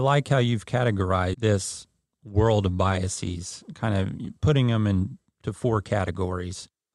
like how you've categorized this world of biases, kind of putting them into four categories